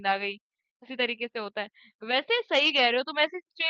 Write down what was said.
आ गई। इसी तरीके से होता है। वैसे सही कह रहे हो तुम ऐसी सिचुएशन